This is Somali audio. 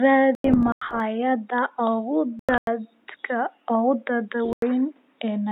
raadi makhaayadda ugu da'da weyn ee